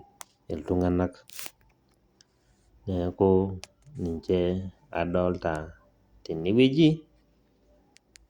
iltung'ana, neaku ninche adolita tene wueji